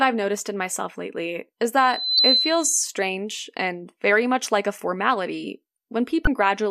I've noticed in myself lately is that it feels strange and very much like a formality when people congratulate